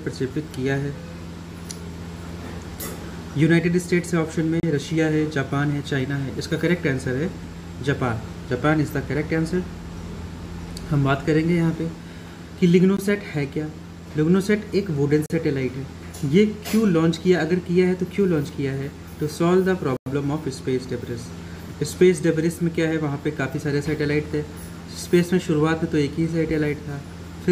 प्रक्षेपित किया है यूनाइटेड स्टेट्स है ऑप्शन में रशिया है जापान है चाइना है इसका करेक्ट आंसर है Japan Japan is the correct answer हम बात करेंगे यहाँ पे कि लिग्नोसेट है क्या लिग्नोसेट एक वुडन सेटेलाइट है ये क्यों लॉन्च किया अगर किया है तो क्यों लॉन्च किया है to solve the problem of space debris space debris में क्या है वहाँ पे काफ़ी सारे सैटेलाइट थे स्पेस में शुरुआत में तो एक ही सैटेलाइट था